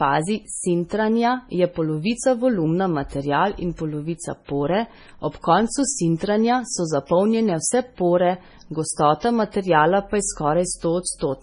fazi sintranja je polovica volumna material in polovica pore, ob koncu sintranja so zapolnjene vse pore, gostota materiala pa je skoraj stoodstotna.